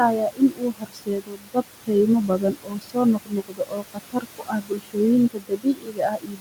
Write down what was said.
filayaa in uu horseedo dab kaymo badan oo soo noqnoqda, oo khatar ku ah bulshooyinka dabiiciga ah iyo